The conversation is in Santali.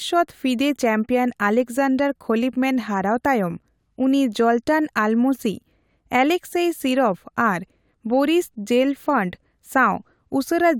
ᱵᱷᱚᱵᱤᱥᱚᱫ ᱯᱷᱤᱫᱮ ᱪᱮᱢᱯᱤᱭᱚᱱ ᱟᱞᱮᱠᱡᱟᱱᱰᱟᱨ ᱠᱷᱚᱞᱤᱯᱢᱮᱱ ᱦᱟᱨᱟᱣ ᱛᱟᱭᱚᱢ, ᱩᱱᱤ ᱡᱚᱞᱴᱟᱱ ᱟᱞᱢᱚᱥᱤ, ᱮᱞᱮᱠᱥᱮᱭ ᱥᱤᱨᱚᱵᱷ ᱟᱨ ᱵᱚᱨᱤᱥ ᱡᱮᱞᱯᱷᱟᱱᱰ ᱥᱟᱣ ᱩᱥᱟᱹᱨᱟ